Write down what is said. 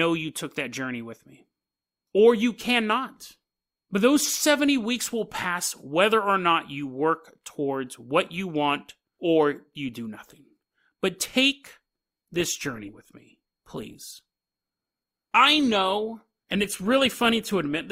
know you took that journey with me. Or you cannot. But those 70 weeks will pass whether or not you work towards what you want or you do nothing. But take this journey with me, please. I know, and it's really funny to admit